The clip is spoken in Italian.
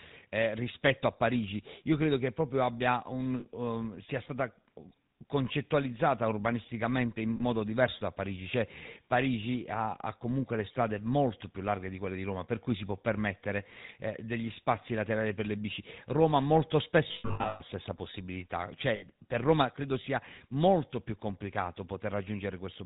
eh, rispetto a Parigi. Io credo che proprio un, um, sia stata concettualizzata urbanisticamente in modo diverso da Parigi, cioè Parigi ha, ha, comunque le strade molto più larghe di quelle di Roma, per cui si può permettere eh, degli spazi laterali per le bici. Roma molto spesso non ha la stessa possibilità, cioè per Roma credo sia molto più complicato poter raggiungere questo